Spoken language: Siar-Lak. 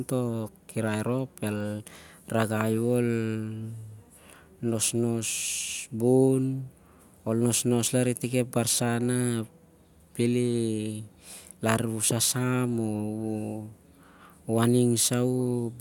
onto kirai rop el ragai u ol nosnos bun. ap ol nosnos lari tik ep barsan na u sasam o u aningsa